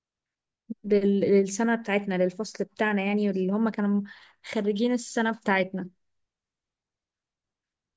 لل... للسنة بتاعتنا للفصل بتاعنا يعني اللي هم كانوا خريجين السنة بتاعتنا